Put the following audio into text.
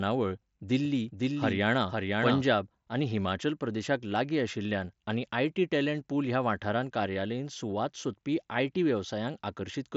बांदावळ, दिल्ली, हरियाणा, पंजाब, आनी हिमाचल प्रदेशाक लागीं आशिल्ल्यान आनी आयटी टॅलेंट पूल ह्या वाठारांत कार्यालयीन सुवात सोदपी आयटी वेवसायांक आकर्शीत